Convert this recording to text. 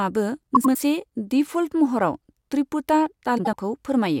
मोनसे डिफ'ल्ट महराव त्रिपुटा तालमखौ फोरमायो।